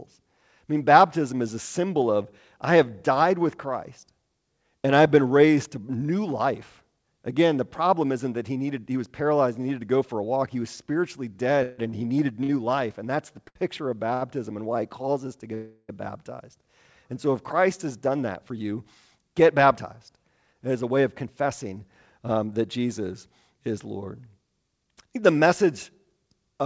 I mean, baptism is a symbol of I have died with Christ and I've been raised to new life. Again, the problem isn't that he needed he was paralyzed and needed to go for a walk. He was spiritually dead and he needed new life, and that's the picture of baptism and why he calls us to get baptized. And so if Christ has done that for you, Get baptized as a way of confessing um, that Jesus is Lord. I think the message